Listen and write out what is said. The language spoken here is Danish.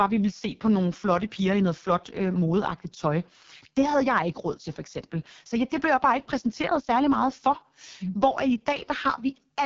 var, vi ville se på nogle flotte piger i noget flot øh, modeagtigt tøj. Det havde jeg ikke råd til, for eksempel. Så ja, det blev jeg bare ikke præsenteret særlig meget for. Hvor i dag, der har vi